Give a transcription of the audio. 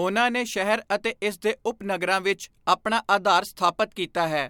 ਉਹਨਾਂ ਨੇ ਸ਼ਹਿਰ ਅਤੇ ਇਸ ਦੇ ਉਪਨਗਰਾਂ ਵਿੱਚ ਆਪਣਾ ਅਧਾਰ ਸਥਾਪਤ ਕੀਤਾ ਹੈ।